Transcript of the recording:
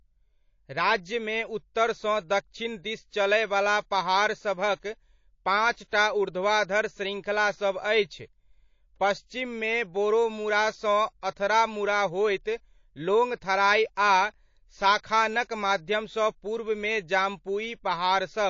राज्यमे उत्तरसँ दक्षिण दिस चलयवला पहाड़सभक पाँचटा ऊर्ध्वाधर श्रृङ्खलासभ अछि, पश्चिममे बोरोमुरासँ अथरामुरा होइत लोंगथराइ आ शखानक माध्यमसँ पूर्वमे जाम्पुइ पहाड़सभ।